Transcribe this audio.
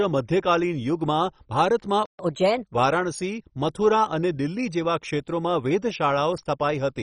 મધ્યકાલીન યુગમાં ભારતમાં ઉજજૈન, વારાણસી, મથુરા અને દિલ્હી જેવા ક્ષેત્રોમાં વેધશાળાઓ સ્થપાઈ હતી.